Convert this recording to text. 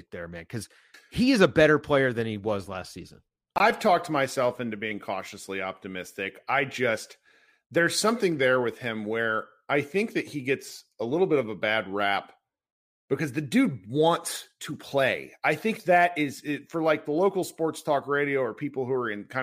there, man, because he is a better player than he was last season. I've talked myself into being cautiously optimistic. I just there's something there with him where I think that he gets a little bit of a bad rap because the dude wants to play. I think that is it, for like the local sports talk radio or people who are in kind